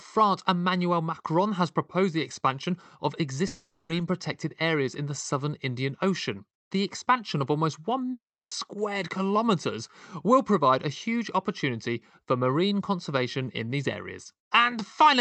France, Emmanuel Macron, has proposed the expansion of existing marine protected areas in the southern Indian Ocean. The expansion of almost 1 squared kilometres will provide a huge opportunity for marine conservation in these areas. And finally,